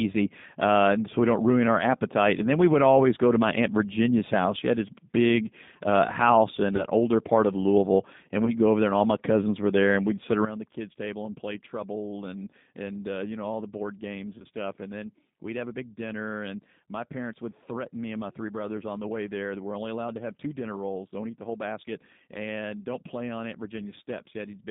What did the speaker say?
easy, uh, and so we don't ruin our appetite. And then we would always go to my aunt Virginia's house. She had this big uh, house in older part of Louisville, and we'd go over there, and all my cousins were there, and we'd sit around the kids' table and play Trouble and and uh, you know all the board games stuff. And then we'd have a big dinner, and my parents would threaten me and my three brothers on the way there that we're only allowed to have two dinner rolls, don't eat the whole basket, and don't play on Aunt Virginia's steps. She had these big